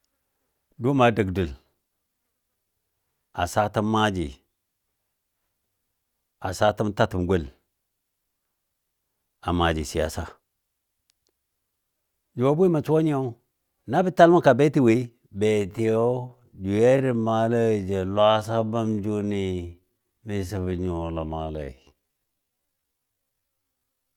duumɔ a dəg dul a saatəm maaji, a saatəm tatəm gol a maaji sijasa. Jʊ a bwɨ mə suwa nyiyo na bə taləm ka betɨ woi, beti yajə lwasa bəm jʊni mɨsɔ bə nyuwa ləma lei